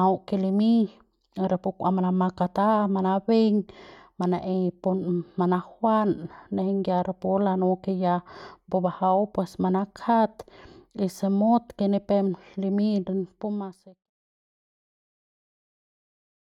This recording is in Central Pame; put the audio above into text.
ke limiñ mi'i rapu kua manama kata manabeiñ manaeiñ pun manajuan nejeiñ ya rapu lanu ke ya pu bajau pus manakjat y si mut ke ni pep limiñ puma se kiajai kua